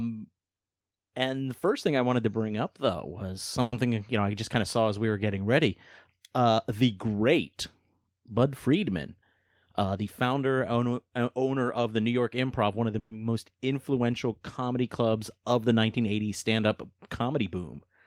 Um, and the first thing I wanted to bring up though was something you know I just kind of saw as we were getting ready. Uh, the great Bud Friedman, uh, the founder owner, uh, owner of the New York Improv, one of the most influential comedy clubs of the 1980s stand up comedy boom